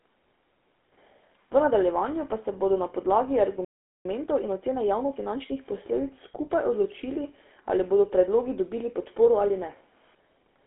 V nadaljevanju pa se bodo na podlagi argumentov in ocene javnofinančnih posledic skupaj odločili, ali bodo predlogi dobili podporo ali ne.